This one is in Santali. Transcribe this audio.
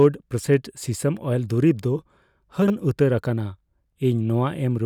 ᱠᱚᱞᱰ ᱯᱨᱚᱥᱮᱥᱰ ᱥᱤᱥᱟᱹᱢ ᱚᱭᱮᱞ ᱫᱩᱨᱤᱵᱽ ᱫᱚ ᱦᱟᱹᱱ ᱩᱛᱟᱹᱨ ᱟᱠᱟᱱᱟ ᱤᱧ ᱱᱚᱣᱟ ᱮᱢ